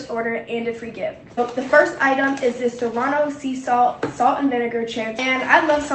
order and a free gift. So the first item is this Serrano sea salt, salt and vinegar chips. And I love salt